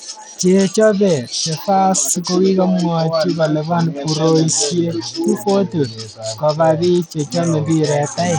Chechope, The Fasts kokokimwochi kolipan uroisiek 240 kopa biik chechome mbiret aeng